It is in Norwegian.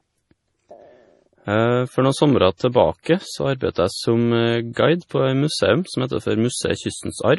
For noen sommere tilbake så arbeidde jeg som guide på et museum som heter for Museet Kystens Arv.